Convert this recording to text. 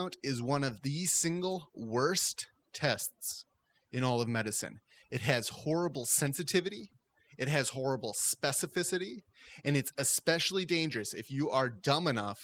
is one of the single worst tests in all of medicine. It has horrible sensitivity, it has horrible specificity, and it's especially dangerous if you are dumb enough